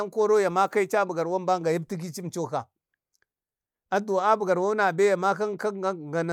koro ya makayi ci abu garwan bam ka yiptikicin co ka ado abu garwo nabee ya maka kang ga